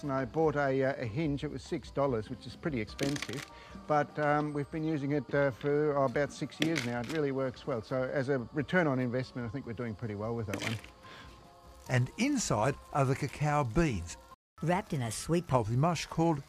and I bought a, uh, a hinge. It was six dollars, which is pretty expensive, but um, we've been using it uh, for oh, about six years now. It really works well. So as a return on investment, I think we're doing pretty well with that one. And inside are the cacao beans, wrapped in a sweet pulpy mush called